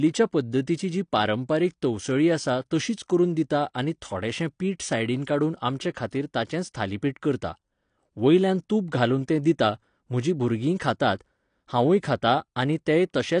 पयलीच्या पध्दतीची जी पारंपारीक तवसळी आसा तशीच करून दिता आनी थोडेशें पीठ सायडीन काडून आमचे खातीर ताचेंच थालीपीठ करता. वयल्यान तूप घालून तें दिता, म्हजी भुरगींय खातात, हांवूय खातां आनी तेय तशेच